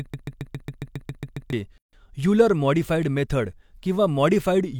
predictor म्हणजे Euler modified method किंवा modified